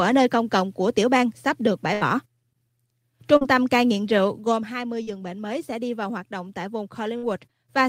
ở nơi công cộng của tiểu bang sắp được bãi bỏ. Trung tâm cai nghiện rượu gồm 20 giường bệnh mới sẽ đi vào hoạt động tại vùng Collingwood và sẽ được